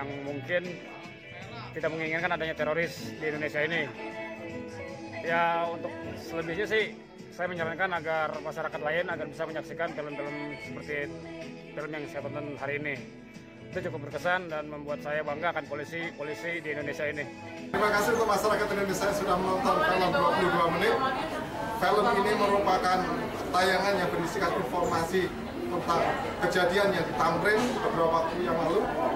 mungkin tidak menginginkan adanya teroris di Indonesia ini. Ya untuk selebihnya sih saya menyarankan agar masyarakat lain agar bisa menyaksikan film-film seperti film yang saya tonton hari ini. Itu cukup berkesan dan membuat saya bangga akan polisi-polisi di Indonesia ini. Terima kasih untuk masyarakat Indonesia yang sudah menonton film 22 menit. Film ini merupakan tayangan yang berisikan informasi tentang kejadian yang ditamrin beberapa waktu yang lalu